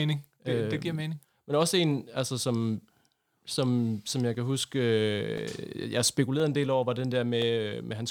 mening. Det, øh, det giver mening. Men også en, altså, som som, som jeg kan huske, øh, jeg spekulerede en del over, var den der med, øh, med hans